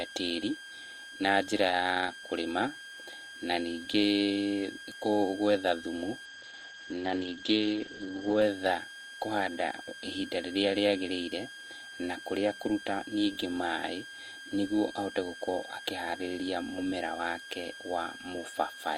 tĩri na njĩra ya kũrĩma, na ningĩ gwetha thumu, na ningĩ gwetha kũhanda ihinda rĩrĩa rĩagĩrĩire na kũrĩa akũruta ningĩ maĩ nĩguo ahote gũkorwo akĩharĩrĩria mũmera wake wa mũbabaĩ.